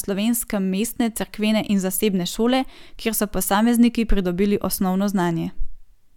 Slovenskem mestne, cerkvene in zasebne šole, kjer so posamezniki pridobili osnovno znanje.